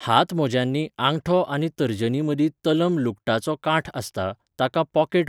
हातमोज्यांनी आंगठो आनी तर्जनीमदीं तलम लुगटाचो कांठ आसता, ताका 'पॉकेट'